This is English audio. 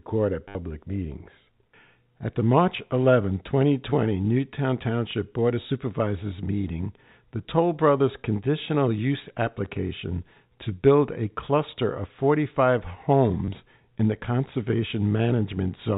record at public meetings. At the March 11, 2020 Newtown Township Board of Supervisors meeting, the Toll Brothers conditional use application to build a cluster of 45 homes in the conservation management